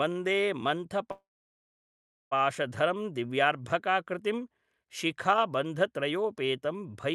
वन्दे मन्तपाशधरं दिव्यार्भाकाकृतिम्। शिखाबन्धत्रयोपेतं